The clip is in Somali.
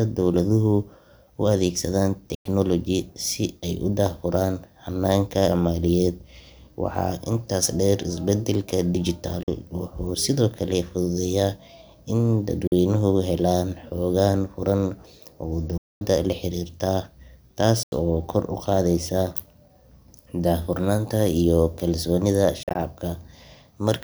dowladuhu u adeegsadeen technology si ay u daahfuraan hannaanka maaliyadeed. Waxaa intaas dheer, isbeddelka digital wuxuu sidoo kale fududeeyaa in dadweynuhu helaan xog furan oo dawladda la xiriirta taas oo kor u qaadaysa daahfurnaanta iyo kalsoonida shacabka. Marka